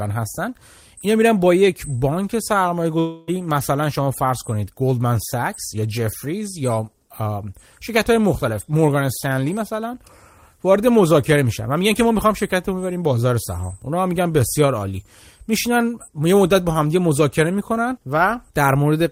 هستن اینا میرن با یک بانک سرمایه گذاری مثلا شما فرض کنید گلدمن ساکس یا جفریز یا شرکت های مختلف مورگان استنلی مثلا وارد مذاکره میشن و میگن که ما میخوام شرکت رو میبریم بازار سهام اونا هم میگن بسیار عالی میشینن یه مدت با همدیگه مذاکره میکنن و در مورد